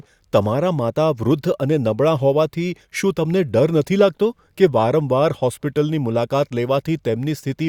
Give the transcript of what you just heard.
તમારા માતા વૃદ્ધ અને નબળાં હોવાથી, શું તમને ડર નથી લાગતો કે વારંવાર હોસ્પિટલની મુલાકાત લેવાથી તેમની સ્થિતિ